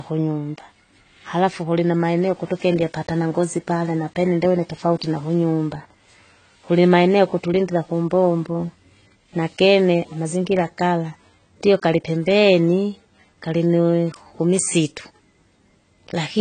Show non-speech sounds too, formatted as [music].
nakunyumba. [noise] Halafu kulinamaeneo kutokendie patanangozi pale napene ndiuna tofauti nakunyumba, [noise] kulimaeneo kutulindia kumbombo [noise] nakene amazingira gala ndio kalipembeni! kaliniui kumisitu.